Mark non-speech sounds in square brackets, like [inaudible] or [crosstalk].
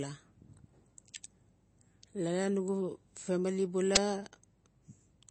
[noise] i nugu familiy bual